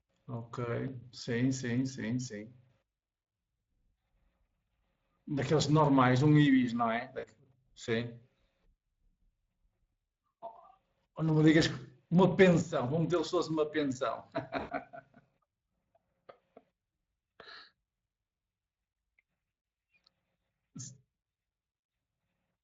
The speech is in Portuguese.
ok. sim, sim, sim, sim. Daqueles normais, um Ibis, não é? Daque- Sim. Ou não me digas que- uma pensão, vão metê-los todos numa pensão.